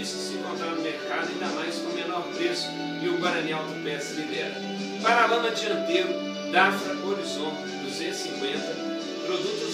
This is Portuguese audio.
se encontrar no mercado, ainda mais com menor preço e o Guarani Auto Peças lidera. Paralama dianteiro Dafra Horizonte 250, produto